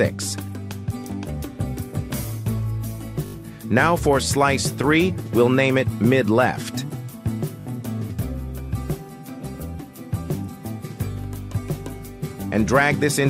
6. Now for slice 3, we'll name it mid-left. And drag this